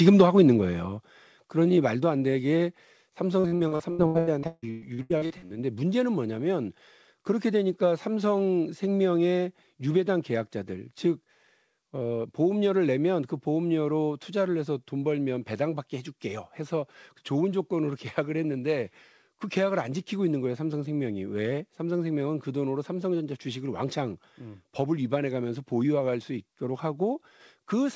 지금도 하고 있는 거예요. 그러니 말도 안 되게 삼성생명과 삼성화재한테 아주 유리하게 됐는데 문제는 뭐냐면 그렇게 되니까 삼성생명의 유배당 계약자들 즉 어, 보험료를 내면 그 보험료로 투자를 해서 돈 벌면 배당받게 해줄게요. 해서 좋은 조건으로 계약을 했는데 그 계약을 안 지키고 있는 거예요. 삼성생명이 왜? 삼성생명은 그 돈으로 삼성전자 주식을 왕창 음. 법을 위반해가면서 보유할 수 있도록 하고 그